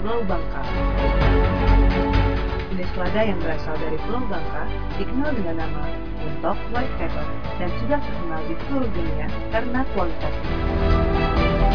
Pulau Bangka. Jenis lada yang berasal dari Pulau Bangka dikenal dengan nama untuk white paper dan sudah terkenal di seluruh dunia karena kualitasnya.